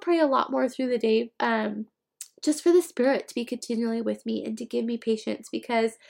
pray a lot more through the day um, just for the Spirit to be continually with me and to give me patience because